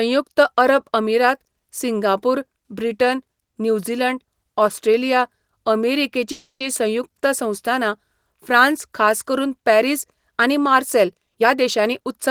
संयुक्त अरब अमीरात, सिंगापूर, ब्रिटन, न्यूझीलंड, ऑस्ट्रेलिया, अमेरिकेचीं संयुक्त संस्थानां, फ्रांस खास करून पॅरिस आनी मार्सेल ह्या देशांनी उत्सव